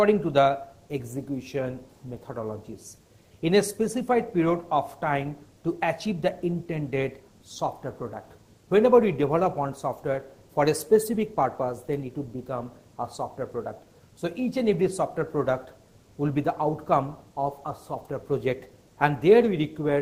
to the execution methodologies in a specified period of time to achieve the intended software product. Whenever we develop one software for a specific purpose, then it would become a software product. So each and every software product will be the outcome of a software project and there we require